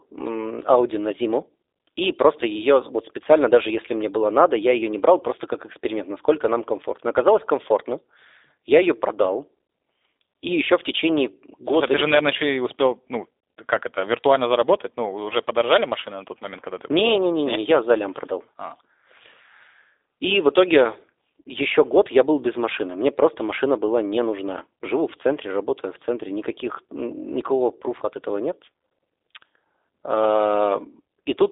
Audi на зиму, и просто ее вот специально, даже если мне было надо, я ее не брал просто как эксперимент, насколько нам комфортно. Оказалось комфортно, я ее продал, и еще в течение года... Слушай, ты же, наверное, еще и успел, ну, как это, виртуально заработать? Ну, уже подорожали машины на тот момент, когда ты продал? Не-не-не, я за лям продал. А. И в итоге еще год я был без машины. Мне просто машина была не нужна. Живу в центре, работаю в центре. Никаких, никакого пруфа от этого нет. А, и тут